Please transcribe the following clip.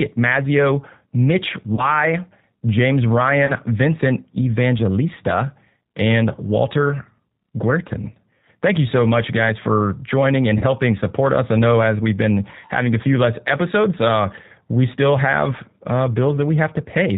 It Mazio, Mitch Y, James Ryan, Vincent Evangelista, and Walter Guertin. Thank you so much, guys, for joining and helping support us. I know as we've been having a few less episodes, uh, we still have uh, bills that we have to pay.